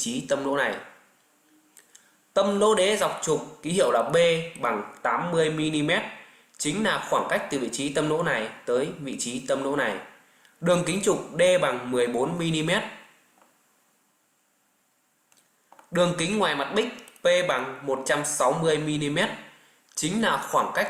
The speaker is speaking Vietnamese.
trí tâm lỗ này. Tâm lỗ đế dọc trục ký hiệu là B bằng 80 mm chính là khoảng cách từ vị trí tâm lỗ này tới vị trí tâm lỗ này. Đường kính trục D bằng 14 mm. Đường kính ngoài mặt bích P bằng 160 mm chính là khoảng cách